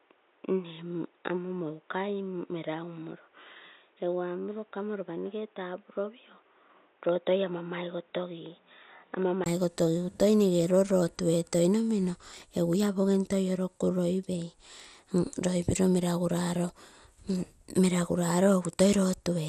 nne amo monkai meragumoro, egu amuro kamo ropa nege tapuro pioo, lootoi ama maigo togii, ama maigo togigu toi nege loo lotu etoi nomino egu ia pogem toi orokuu poipei, loipiro reeragu raro egu toi lotu